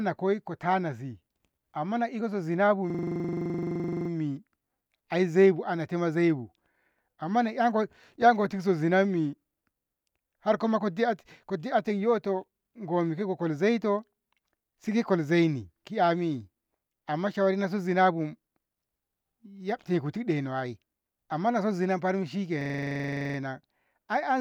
atanakoi ko tanasi amma na iko so zinabummi ai zaibu anatama ai zaibu amma na enko- enkoti so zinammi harko mokatai kode'ate yoto gommi ke a zaito sike koli zaini ki 'yami amma shawari so zinabu yftenaku ɗeno ai amma naso zina farinshi kenan an